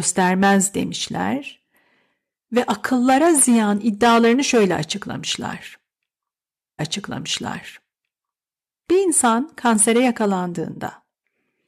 göstermez demişler ve akıllara ziyan iddialarını şöyle açıklamışlar. Bir insan kansere yakalandığında